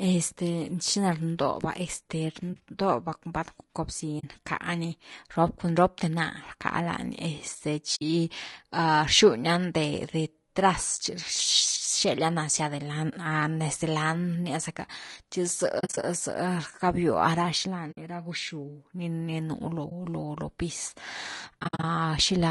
¿Este xina rdoba? Este rndoba cun pa gobzin rcka ni cun robthe na rcka lani este chi rxunia de atrás chi rxela ni hacia deland, nes deland rnia zacka, chi zëh-zëh rgabiua xilani ra guxgyu ni-ni nú lo-lo piz xila